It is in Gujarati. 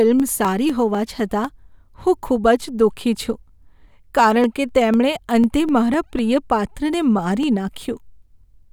ફિલ્મ સારી હોવા છતાં હું ખૂબ જ દુઃખી છું કારણ કે તેમણે અંતે મારા પ્રિય પાત્રને મારી નાખ્યું.